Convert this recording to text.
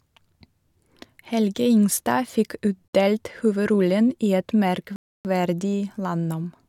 Helge Ingstad fikk utdelt hovedrollen i et merkverdig landnåm.